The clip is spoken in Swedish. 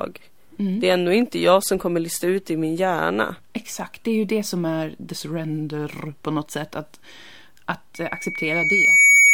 dag. Mm. Det är ändå inte jag som kommer lista ut det i min hjärna. Exakt, det är ju det som är the surrender på något sätt. Att, att eh, acceptera det.